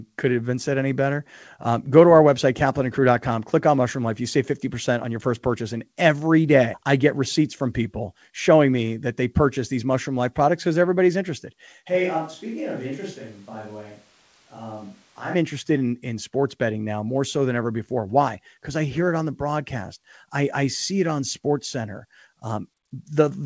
could it have been said any better? Um, go to our website, kaplanandcrew.com, click on Mushroom Life. You save 50% on your first purchase. And every day I get receipts from people showing me that they purchase these Mushroom Life products because everybody's interested. Hey, um, speaking of interesting, by the way, um, I'm interested in, in sports betting now more so than ever before. Why? Because I hear it on the broadcast. I, I see it on Sports Center. Um, the the